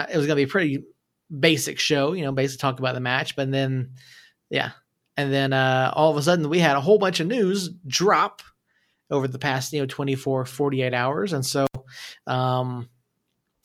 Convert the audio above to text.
it was gonna be a pretty basic show you know basically talk about the match but then yeah and then uh, all of a sudden we had a whole bunch of news drop over the past you know 24 48 hours and so um,